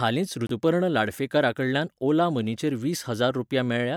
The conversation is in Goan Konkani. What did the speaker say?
हालींच ऋतुपर्ण लाडफेकाराकडल्यान ओला मनीचेर वीस हजार रुपया मेळ्ळ्यात?